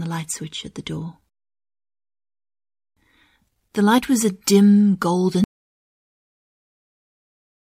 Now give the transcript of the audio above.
the light switch at the door. The light was a dim, golden